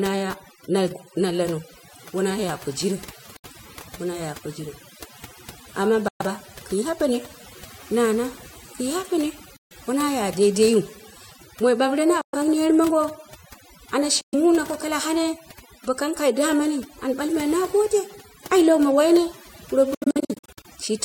na ya na lanno, woi na ya ko jireu, wona ya ko jireu amma baba ka yafene, nana ka yafene, wo wona ya deidei, moi ɓambir en awu kang ner mongo, ana shi mum ana kokalla hanei ba kang kai dammani, an ɓalmai na gode, ambo ma waine puropuro mani shi